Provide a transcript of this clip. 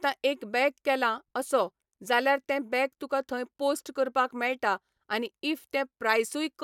एक बॅग केला असो, जाल्यार तें बॅग तुका थंय पोस्ट करपाक मेळटा आनी इफ ते प्रायसूय